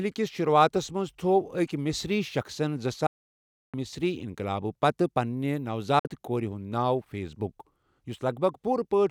کِس شروٗعاتَس منٛز تھوٚو أکۍ مصری شخٕصَن زٕ مصری انقلاب پتہٕ پننہِ نوزاد کورِ ہُنٛد ناو 'فیس بک'، یُس لگ بَگ پوٗرٕ پٲٹھۍ